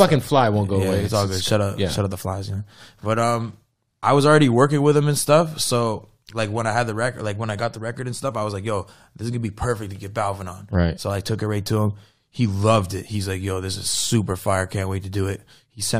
fucking stuff. fly won't go away. It's, it's all good. Shut up. Shut up the flies. yeah. But um, I was already working with him and stuff. So like when I had the record, like when I got the record and stuff, I was like, yo, this is gonna be perfect to get Balvin on. Right. So I took it right to him. He loved it. He's like, yo, this is super fire. Can't wait to do it. He sent